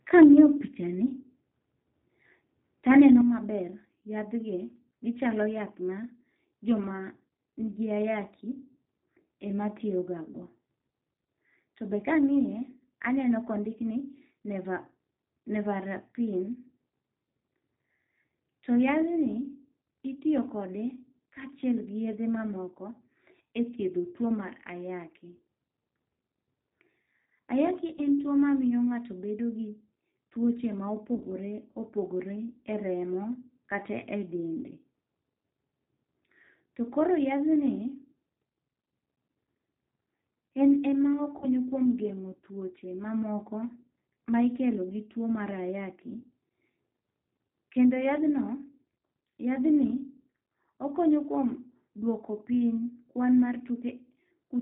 Ka ang'iyo picha ni to aneno ma ber yadh gi, gi chalo jo ma ni gi ayaki ema tiyo ga go. To be ka ang'iye aneno ka ondik ni neva nevarapin to yadh ni itiyo kode kaachiel gi yedhe ma moko e thiedho two mar ayaki. Ayaki en two ma miyo ng'ato bedo gi twoche ma opogore opogore e remo kata be dende to koro yadhni en ema okonyo kuom gengo twoche ma moko ma ikelo gi two mar ayaki kendo yadhno yadhni okonyo kuom dwoko piny kwan mar two